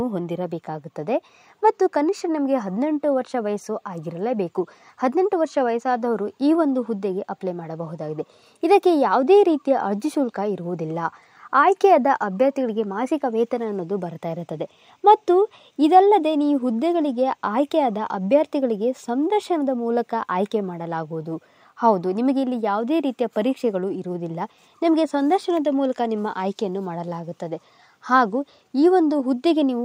ಹೊಂದಿರಬೇಕಾಗುತ್ತದೆ ಮತ್ತು ಕನಿಷ್ಠ ನಮಗೆ ಹದಿನೆಂಟು ವರ್ಷ ವಯಸ್ಸು ಆಗಿರಲೇಬೇಕು ಹದಿನೆಂಟು ವರ್ಷ ವಯಸ್ಸಾದವರು ಈ ಒಂದು ಹುದ್ದೆಗೆ ಅಪ್ಲೈ ಮಾಡಬಹುದಾಗಿದೆ ಇದಕ್ಕೆ ಯಾವುದೇ ರೀತಿಯ ಅರ್ಜಿ ಶುಲ್ಕ ಇರುವುದಿಲ್ಲ ಆಯ್ಕೆಯಾದ ಅಭ್ಯರ್ಥಿಗಳಿಗೆ ಮಾಸಿಕ ವೇತನ ಅನ್ನೋದು ಬರ್ತಾ ಇರುತ್ತದೆ ಮತ್ತು ಇದಲ್ಲದೆ ನೀ ಹುದ್ದೆಗಳಿಗೆ ಆಯ್ಕೆಯಾದ ಅಭ್ಯರ್ಥಿಗಳಿಗೆ ಸಂದರ್ಶನದ ಮೂಲಕ ಆಯ್ಕೆ ಮಾಡಲಾಗುವುದು ಹೌದು ನಿಮಗೆ ಇಲ್ಲಿ ಯಾವುದೇ ರೀತಿಯ ಪರೀಕ್ಷೆಗಳು ಇರುವುದಿಲ್ಲ ನಿಮಗೆ ಸಂದರ್ಶನದ ಮೂಲಕ ನಿಮ್ಮ ಆಯ್ಕೆಯನ್ನು ಮಾಡಲಾಗುತ್ತದೆ ಹಾಗೂ ಈ ಒಂದು ಹುದ್ದೆಗೆ ನೀವು